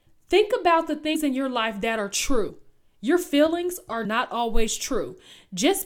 Think about the things in your life that are true. Your feelings are not always true. Just